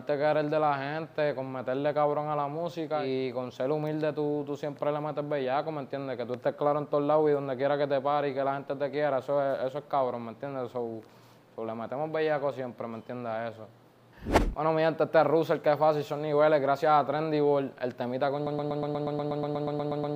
el de la gente, con meterle cabrón a la música y con ser humilde tú, tú siempre le metes bellaco, ¿me entiendes? Que tú estés claro en todos lados y donde quiera que te pare y que la gente te quiera, eso es, cabrón, ¿me entiendes? Eso, le metemos bellaco siempre, ¿me entiendes? Eso. Bueno, mi gente, este es Russell, que es fácil, son niveles, gracias a Trendy Trendyball, el temita con digitales,